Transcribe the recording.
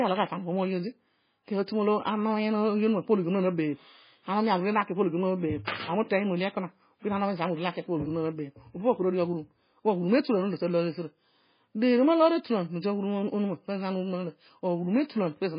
alogh avo anogho mooiy odi. Kedio tasi mōbhō ana umiin moiy po ologhi onuma nabeebh, ana umiin bho oiy naki pologhi onuma nabeebh. Ami uteiyio milole ekana, ana umiin pologhi onuma nabeebh, opo okoraghudum? aghudum etulan oolo talōor ezira, deeriom alōor etulan meta aghudum onuma aghudun etulan pobho eeira